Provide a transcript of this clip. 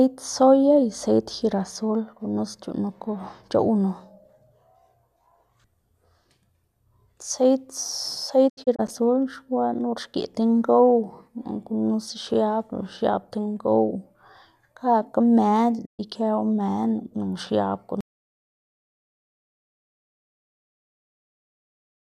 soya y seid jirasol gunu c̲h̲uꞌnn- nu c̲h̲oꞌwnu, seid jirasol c̲h̲ixkwaꞌná or xgeꞌ ti ngow lëꞌ gunusa xiab lox xiab tib ngow, xkakga mëna ikëwu mëna nonga xiab gunu